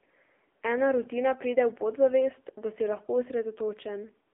Ena rutina pride v podzavest, da si lahko osredotočen.